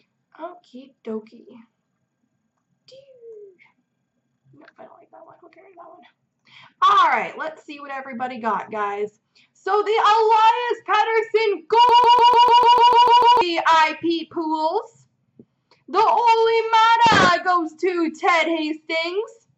Okie dokie. Nope, I don't like that one. we that one. All right, let's see what everybody got, guys. So the Elias Pettersson VIP Pools. The Olli Maatta goes to Ted Hastings.